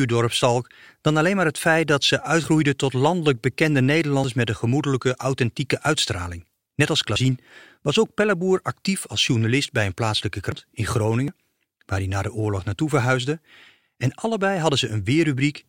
Stalk dan alleen maar het feit dat ze uitgroeide tot landelijk bekende Nederlanders met een gemoedelijke, authentieke uitstraling. Net als Klazien was ook Pelleboer actief als journalist bij een plaatselijke krant in Groningen, waar hij na de oorlog naartoe verhuisde, en allebei hadden ze een weerrubriek